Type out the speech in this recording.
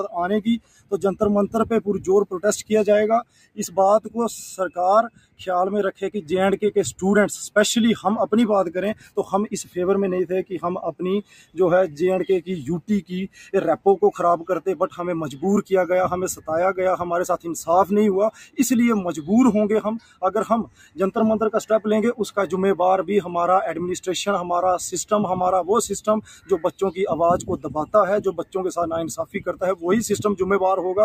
आने की तो जंतर मंत्र पर पुरजोर प्रोटेस्ट किया जाएगा इस बात को सरकार ख्याल में रखे कि जे के, के स्टूडेंट्स स्पेशली हम अपनी बात करें तो हम इस फेवर में नहीं थे कि हम अपनी जो है जे के की यूटी की रेपो को ख़राब करते बट हमें मजबूर किया गया हमें सताया गया हमारे साथ इंसाफ नहीं हुआ इसलिए मजबूर होंगे हम अगर हम जंतर मंतर का स्टेप लेंगे उसका जुम्मेवार भी हमारा एडमिनिस्ट्रेशन हमारा सिस्टम हमारा वो सिस्टम जो बच्चों की आवाज़ को दबाता है जो बच्चों के साथ नाइंसाफ़ी करता है वही सिस्टम जुम्मेवार होगा